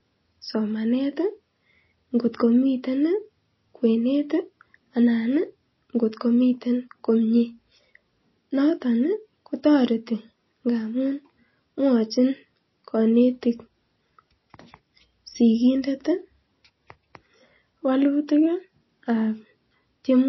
somanet ih ngotko miten kwenet ih anan ngotko miten komie noton kotoreti ngamun mwochin konetik sigindet ih walutik ab